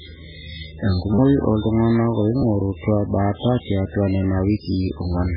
enkumoi ooltung'anak ooing'orutua baata tiatwa nena wikii ong'wan